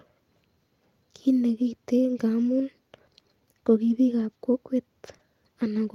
kit nekiite ngamun kokibikab kokwet anan ko